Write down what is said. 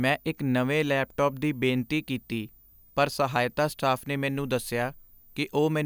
ਮੈਂ ਇੱਕ ਨਵੇਂ ਲੈਪਟਾਪ ਦੀ ਬੇਨਤੀ ਕੀਤੀ ਪਰ ਸਹਾਇਤਾ ਸਟਾਫ ਨੇ ਮੈਨੂੰ ਦੱਸਿਆ ਕਿ ਉਹ ਮੈਨੂੰ